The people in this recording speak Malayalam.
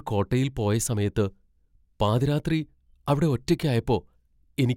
കോട്ടയിൽ പോയ സമയത്ത് പാതിരാത്രി അവിടെ ഒറ്റക്കായപ്പോ